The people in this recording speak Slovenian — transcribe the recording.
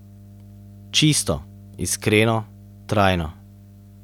Čisto, iskreno, trajno.